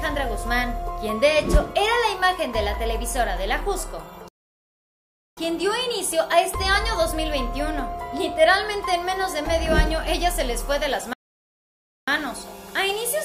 Alejandra quien de hecho era la imagen de la televisora de la Jusco, quien dio inicio a este año 2021. Literalmente en menos de medio año ella se les fue de las manos. A inicios